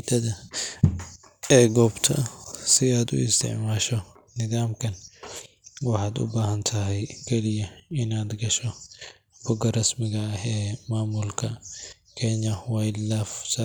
tigidhada ee goobta. Si aad u isticmaasho nidaamkan, waxaad u baahan tahay kaliya inaad gasho bogga rasmiga ah ee maamulka Kenya Wildlife